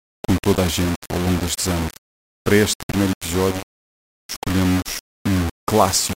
com toda a gente ao longo destes anos. Para este primeiro episódio, escolhemos um clássico